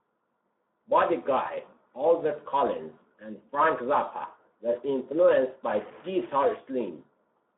Buddy Guy, Albert Collins and Frank Zappa were influenced by Guitar Slim.